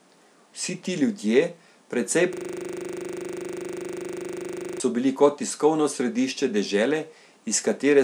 Vsi ti ljudje, precej so bili kot tiskovno središče dežele, iz katere